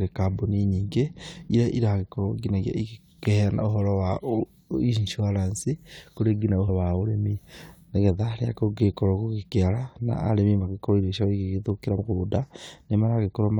kambuni nyingĩ iria iragĩkorwo nginyagia ikĩheana ũhoro wa insurance, kũrĩ nginya wa ũrĩmi nĩgetha rĩrĩa kũngĩgĩkorwo gũkĩara na arĩmi magĩkorwo irio ciao igĩthũkĩra mĩgunda nĩ maragĩkorwo